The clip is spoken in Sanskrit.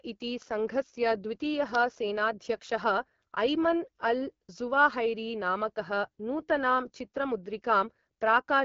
इति सङ्घस्य द्वितीयः सेनाध्यक्षः ऐमन् अल् ज़ुवाहैरी नामकः नूतनां चित्रमुद्रिकां प्राकाशयत्।